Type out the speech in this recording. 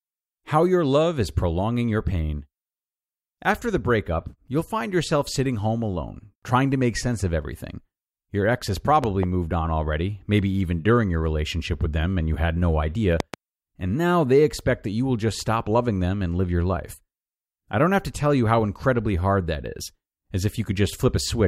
How your love is prolonging your pain. After the breakup, you'll find yourself sitting home alone, trying to make sense of everything. Your ex has probably moved on already, maybe even during your relationship with them and you had no idea, and now they expect that you will just stop loving them and live your life. I don't have to tell you how incredibly hard that is, as if you could just flip a switch